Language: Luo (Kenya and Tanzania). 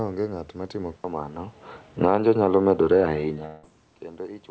onge ng’at ma timo kamano, ng’anjo nyalo medore ahinya, kendo ich wang’